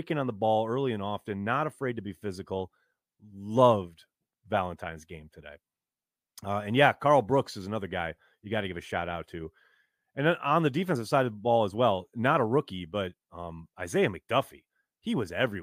on the ball early and often, not afraid to be physical. Loved Valentine's game today. Uh, and yeah, Karl Brooks is another guy you got to give a shout out to. And then on the defensive side of the ball as well, not a rookie, but um, Isaiah McDuffie. He was everywhere,